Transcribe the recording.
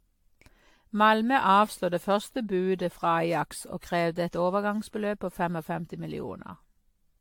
Malmö avslo det første budet fra Ajax og krevde et overgangsbeløp på 55 millioner.